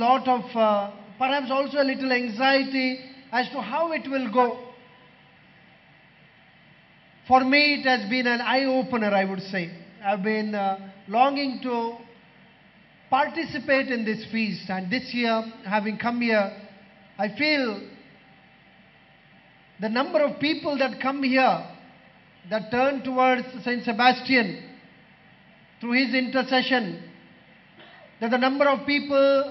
lot of, uh, perhaps also a little anxiety as to how it will go. For me, it has been an eye-opener, I would say. I've been uh, longing to participate in this feast. And this year, having come here, I feel the number of people that come here that turn towards Saint Sebastian through his intercession, that the number of people